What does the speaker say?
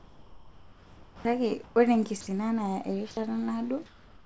Kake, ore enkisina naya erishata naado